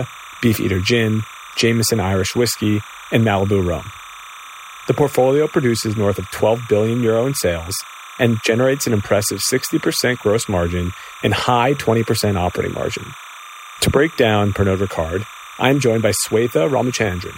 Beefeater Gin, Jameson Irish Whiskey, and Malibu Rum. The portfolio produces north of 12 billion euro in sales and generates an impressive 60% gross margin and high 20% operating margin. To break down Pernod Ricard, I am joined by Swetha Ramachandran,